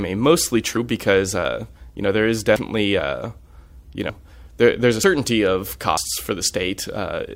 a mostly true because, uh, you know, there is definitely, uh, you know, there, there's a certainty of costs for the state uh,